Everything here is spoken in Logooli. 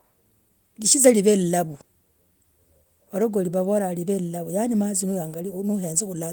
lisuzah livelilavuu. walagoli noo! Navolah, livelilavuu. Yani mazii. nawezaa.